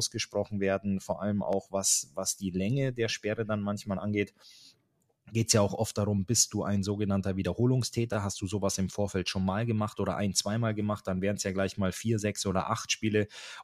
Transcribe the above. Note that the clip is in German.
ausgesprochen werden, vor allem auch was, was die Länge der Sperre dann manchmal angeht geht es ja auch oft darum, bist du ein sogenannter Wiederholungstäter, hast du sowas im Vorfeld schon mal gemacht oder ein, zweimal gemacht, dann wären es ja gleich mal vier, sechs oder acht Spiele